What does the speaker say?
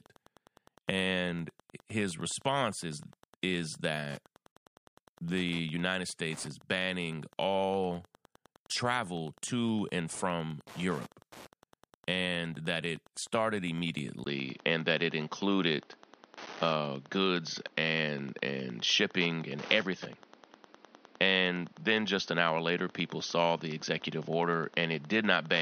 And his response is is that the United States is banning all travel to and from Europe and that it started immediately and that it included uh, goods and and shipping and everything. And then just an hour later, people saw the executive order, and it did not ban